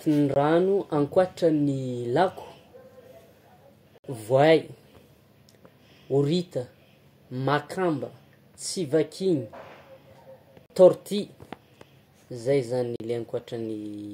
anatin'ny rano ankoatran'ny laoko, voay, horita, makamba, tsivakiny, tortue, zay zany ilay ankoatran'ny